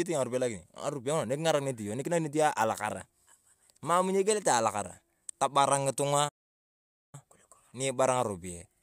te ngaropiaye nguna nikinakinete iyong alakara. Mam nyegilete alakara, tebar ngitung’a nyibar ngaropiaye